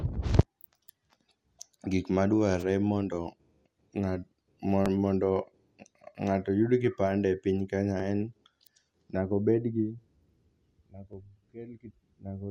Gik ma dwarre mondo ng'ato oyud kipande e piny Kenya en, nyaka obed gi ,nyaka